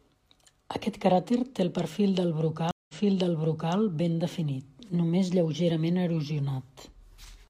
Aquest cràter té el perfil del brocal ben definit, només lleugerament erosionat.